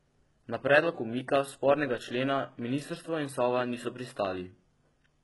Na predlog umika spornega člena ministrstvo in Sova niso pristali.